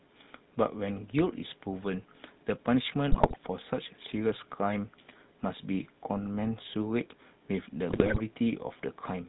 but when guilt is proven the punishment of for such serious crimes must be commensurate with the gravity of the crime